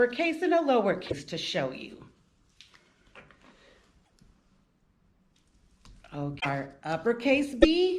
uppercase and a lowercase to show you. Okay, our uppercase B.